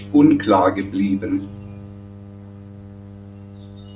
unklar geblieben.